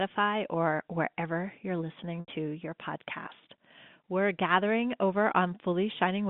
Spotify, or wherever you're listening to your podcast. We're gathering over on Fully Shining